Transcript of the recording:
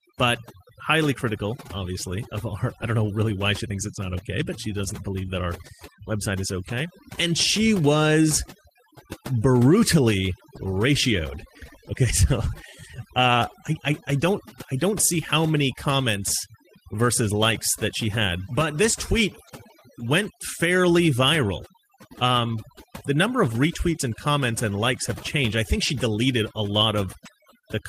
but highly critical, obviously, of our. I don't know really why she thinks it's not okay, but she doesn't believe that our website is okay. And she was brutally ratioed. Okay, so uh, I, I, I don't I don't see how many comments versus likes that she had, but this tweet went fairly viral. Um, the number of retweets and comments and likes have changed. I think she deleted a lot of the